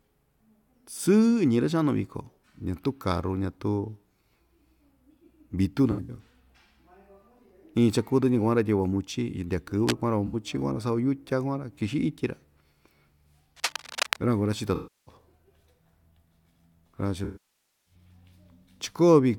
sɨɨ iñi ra‑chanu viko ñatu karu ñatu vitu nakatyio iin chakuɨtɨ‑ñi kua'an‑ra ityi huamuchi ityi kua'an‑ra huamuchi kua'an‑ra sava yutya kua'an‑ra kixi ityi‑ra ra‑van kuu ra‑chito ra‑chito chikoo